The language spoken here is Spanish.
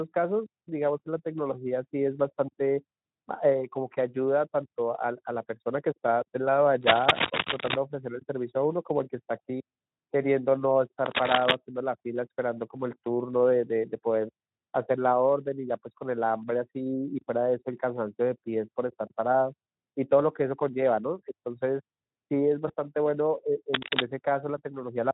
casos, digamos que la tecnología sí es bastante, eh, como que ayuda tanto a, a la persona que está del lado de allá o tratando de ofrecer el servicio a uno, como el que está aquí queriendo no estar parado haciendo la fila, esperando como el turno de, de, de poder hacer la orden y ya pues con el hambre así y fuera de eso el cansancio de pies por estar parado y todo lo que eso conlleva, ¿no? Entonces... Sí, es bastante bueno eh, en, en ese caso la tecnología la